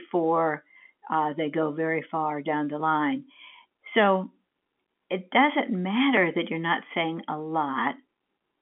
before uh, they go very far down the line. So it doesn't matter that you're not saying a lot